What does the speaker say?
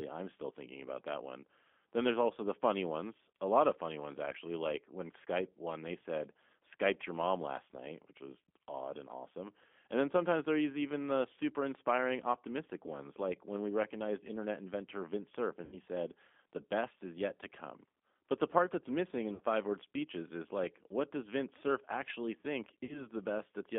I'm still thinking about that one. Then there's also the funny ones, a lot of funny ones actually, like when Skype won, they said, Skyped your mom last night, which was odd and awesome. And then sometimes there's even the super inspiring, optimistic ones, like when we recognized internet inventor Vint Cerf, and he said, The best is yet to come. But the part that's missing in five word speeches is like, what does Vint Cerf actually think the best that's